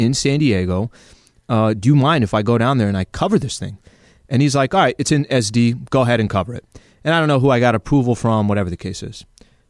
in San Diego. Uh, do you mind if I go down there and I cover this thing? And he's like, all right, it's in SD. Go ahead and cover it. And I don't know who I got approval from, whatever the case is.